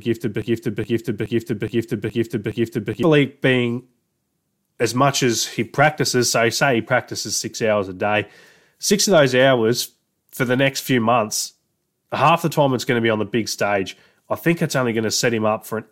hopefully, being as much as he practices, so say he practices six hours a day, six of those hours for the next few months, half the time it's going to be on the big stage. I think it's only going to set him up for an